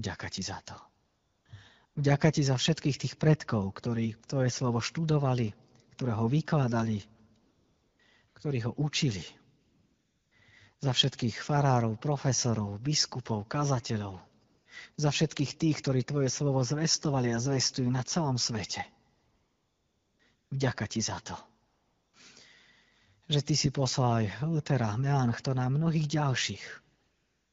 Vďaka Ti za to. Vďaka Ti za všetkých tých predkov, ktorí Tvoje slovo študovali, ktoré ho vykladali, ktorí ho učili. Za všetkých farárov, profesorov, biskupov, kazateľov. Za všetkých tých, ktorí tvoje slovo zvestovali a zvestujú na celom svete. Vďaka ti za to, že ty si poslal aj Lutera, Melanchtona a mnohých ďalších,